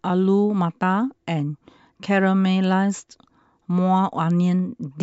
Alu Matar and Caramelized Maui Onion